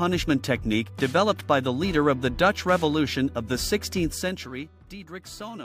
punishment technique developed by the leader of the Dutch Revolution of the 16th century, Diedrich Sono.